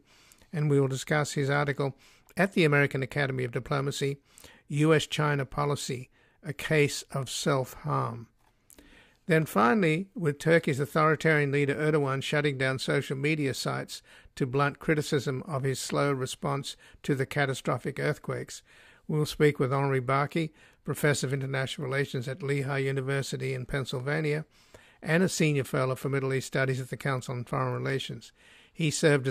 and we will discuss his article at the American Academy of Diplomacy U.S. China policy, a case of self harm. Then finally, with Turkey's authoritarian leader Erdogan shutting down social media sites to blunt criticism of his slow response to the catastrophic earthquakes, we'll speak with Henri Barkey, Professor of International Relations at Lehigh University in Pennsylvania and a Senior Fellow for Middle East Studies at the Council on Foreign Relations. He served